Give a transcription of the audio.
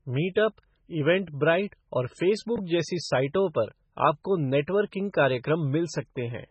Meetup, Eventbrite और Facebook जैसी साइटों पर आपको नेटवर्किंग कार्यक्रम मिल सकते हैं।